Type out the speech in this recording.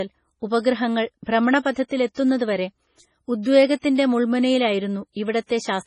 ഉപഗ്രഹങ്ങൾ ഭ്രമണപഥത്തിലെത്തുന്നത് വരെ ഉദ്വേഗത്തിൻറെ മുൾമുനയിലായിരുന്നു ഇവിടത്തെ